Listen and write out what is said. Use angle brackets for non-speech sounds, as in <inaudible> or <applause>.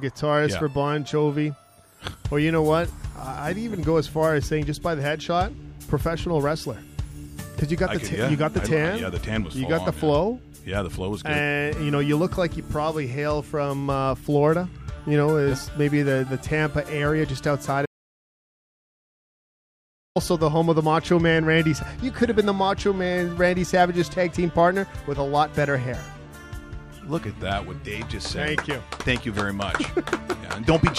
guitarist yeah. for Bon Jovi, or you know what? I'd even go as far as saying just by the headshot, professional wrestler, because you got the could, yeah. you got the tan. I, yeah, the tan was. You got on, the flow. Yeah. the flow was good. And you know, you look like you probably hail from uh, Florida. You know, is maybe the the Tampa area, just outside also the home of the Macho Man Randy. You could have been the Macho Man Randy Savage's tag team partner with a lot better hair. Look at that! What Dave just said. Thank you. Thank you very much. <laughs> yeah, and don't be